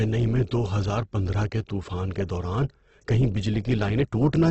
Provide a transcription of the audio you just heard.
چنئی میں دو ہزار پندرہ کے طوفان کے دوران کہیں بجلی کی لائنیں ٹوٹ نہ